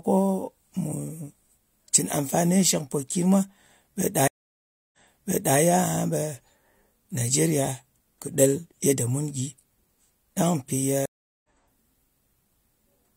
ko mu cɨn anfani shɨk mpòkin mwa, ɓe ye aha ɓe nijeriya kɨ ɗel yadda mun gyi. Ɗang mpì ye